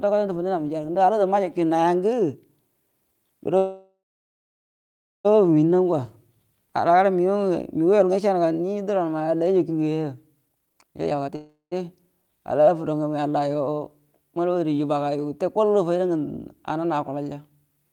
kwata-kwata uu fallai namanyurə ngəndə lala dumuna najakiuuaky a ngə gudo unianau ngwa ala migo-migo yol nga ishanuga nij dəram mai yalla yajakiugu ngəyaya yoyu yabaga wute halla yo fudo ngamu yallayo mal fatari rə baga yo gəte koldo faida ngə ananə akulalya